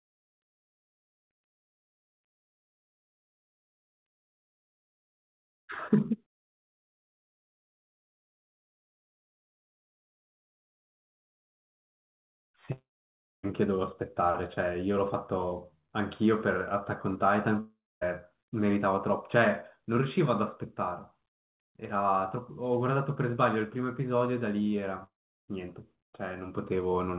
Sì, anch'io devo aspettare, cioè io l'ho fatto anch'io per Attack on Titan perché meritava troppo, cioè non riuscivo ad aspettare, era troppo... ho guardato per sbaglio il primo episodio e da lì era niente, cioè non potevo non,